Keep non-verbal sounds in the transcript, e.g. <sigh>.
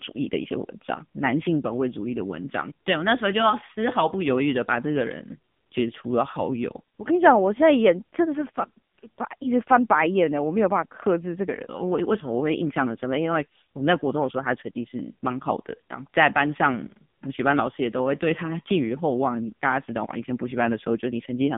主义的一些文章，男性本位主义的文章。对我那时候就要丝毫不犹豫的把这个人解除了好友。我跟你讲，我现在眼真的是翻把一直翻白眼呢，我没有办法克制这个人。我为什么我会印象很深呢？因为我们在国中的时候，他成绩是蛮好的，然后在班上。补习班老师也都会对他 <laughs> 寄予厚望，你大家知道吗？以前补习班的时候，就是你成绩很